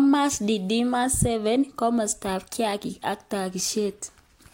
Thomas Didimu Kashililah. 7 Komostap. kiakik ak Takishet